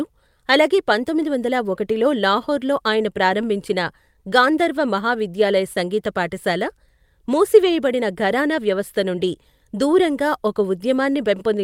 అలాగే పంతొమ్మిది వందల ఒకటిలో లాహోర్లో ఆయన ప్రారంభించిన గాంధర్వ మహావిద్యాలయ సంగీత పాఠశాల, మూసివేయబడిన ఘరానా వ్యవస్థ నుండి దూరంగా ఒక ఉద్యమాన్ని